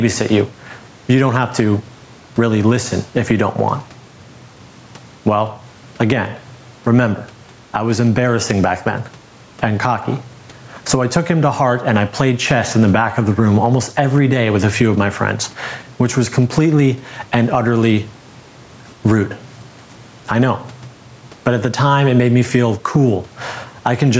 babysit you. You don't have to really listen if you don't want. Well, again, remember, I was embarrassing back then and cocky so I took him to heart and I played chess in the back of the room almost every day with a few of my friends, which was completely and utterly rude. I know. But at the time, it made me feel cool. I can